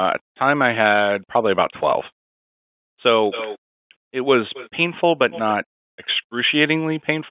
at time I had probably about twelve. So it was painful, but not excruciatingly painful.